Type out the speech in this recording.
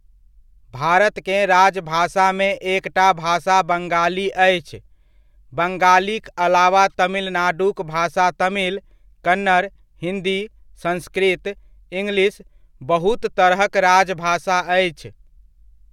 भारतकेँ राजभाषामे एकटा भाषा बंगाली अछि, बंगालीक अलावा तमिलनाडुक भाषा तमिल, कन्नड़, हिन्दी, संस्कृत, इंग्लिश बहुत तरहक राजभाषा अछि।